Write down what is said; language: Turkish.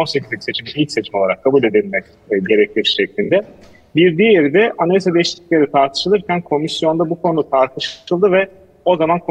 2018'deki seçim ilk seçim olarak kabul edilmek e, gerekir şeklinde. Bir diğeri de anayasa değişiklikleri tartışılırken komisyonda bu konu tartışıldı ve o zaman